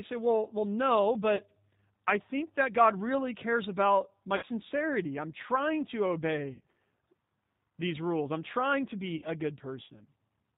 say, Well, well, no, but I think that God really cares about my sincerity. I'm trying to obey these rules. I'm trying to be a good person.